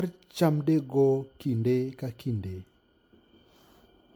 chamdego kinde ka kinde